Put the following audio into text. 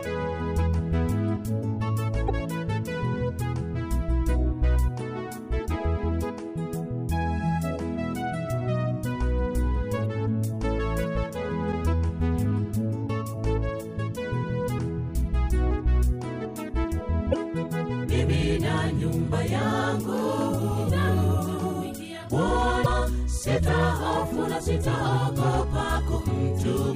langu sitaogopa kumtumikia